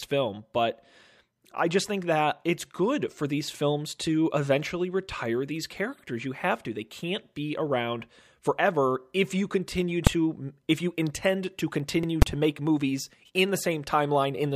film. But I just think that it's good for these films to eventually retire these characters. You have to. They can't be around forever if you continue to if you intend to continue to make movies in the same timeline in the